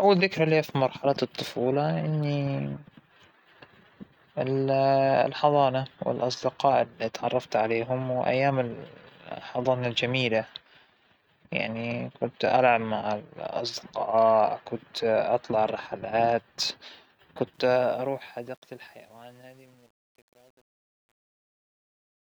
ما فى ذكرى معينة أحكى فيها، لكن كل مرحلة الطفولة حجتى كانت الحمد لله طفولة هادئة، وسعيدة وكانت سوية، كل طلباتى كانت مجابة، الف حمد وشكر إلك يارب، ما أنحرمت من شى، نشات بأسرة مرة سوية، ف- ما عندى ذكرى